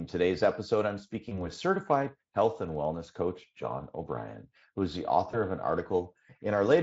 today's episode, I'm speaking with certified health and wellness coach John O'Brien, who's the author of an article in our latest